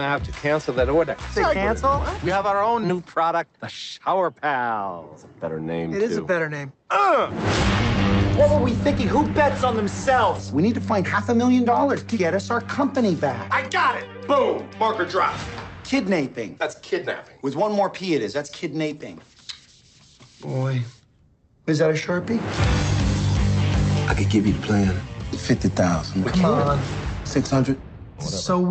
to have to cancel that order. Say cancel? We have our own new product, the Shower Pal. It's a better name, It too. is a better name. Uh! What were we thinking? Who bets on themselves? We need to find half a million dollars to get us our company back. I got it! Boom! Marker drop. Kidnapping. That's kidnapping. With one more P it is. That's kidnapping. Boy, is that a Sharpie? I could give you the plan. 50,000. Come on. 600. It's so